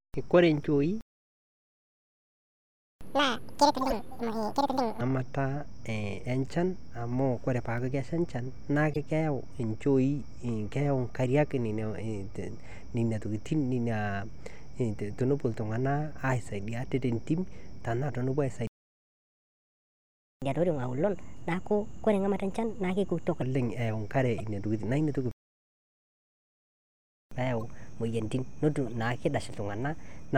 Ore nchoi naa keret oleng ramata enchan amu ore peaku kesha enchan neaku keyau nkariak nena tokitin tenepuo iltunganak aisaidia ate tentim netum naa shida iltunganak, niaku ore tenesheti inchoi